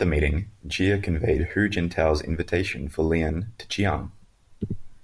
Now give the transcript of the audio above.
the meeting, Jia conveyed Hu Jintao's invitation for Lien to Chiang.